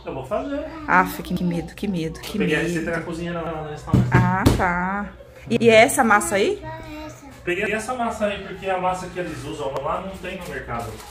Eu vou fazer. Aff, que medo, que medo, que Peguei medo. Peguei a receita na cozinha, lá no restaurante. Ah, tá. E é essa massa aí? Peguei essa massa aí porque a massa que eles usam lá não tem no mercado.